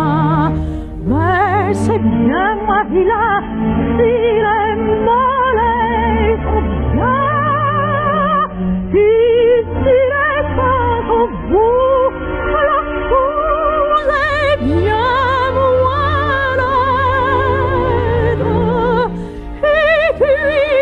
Mais c'est bien moins vilain si les mollets sont bien.